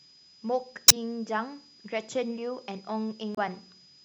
MoK Ying Jang Gretchen Liu and Ong Eng Guan